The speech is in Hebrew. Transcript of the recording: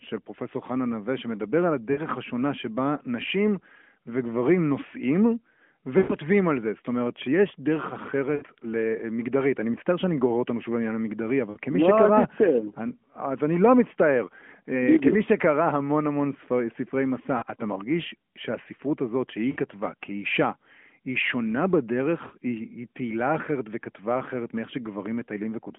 של פרופסור חנה נווה, שמדבר על הדרך השונה שבה נשים וגברים נושאים. וכותבים על זה. זאת אומרת, שיש דרך אחרת למגדרית. אני מצטער שאני גורר אותנו שוב לעניין המגדרי, אבל כמי לא שקרא... לא, תצטער. אז אני לא מצטער. אה, בדיוק. כמי שקרא המון המון ספר, ספרי מסע, אתה מרגיש שהספרות הזאת שהיא כתבה כאישה, היא שונה בדרך? היא, היא תהילה אחרת וכתבה אחרת מאיך שגברים מטיילים וכותבים?